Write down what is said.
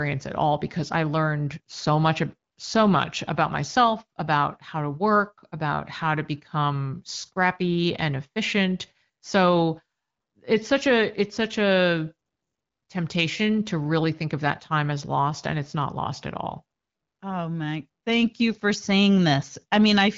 at all because I learned so much so much about myself, about how to work, about how to become scrappy and efficient. So it's such a it's such a temptation to really think of that time as lost and it's not lost at all. Oh my, thank you for saying this. I mean, I